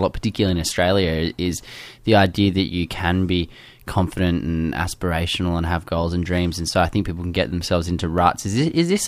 lot, particularly in Australia, is the idea that you can be confident and aspirational and have goals and dreams, and so I think people can get themselves into ruts. Is this, is this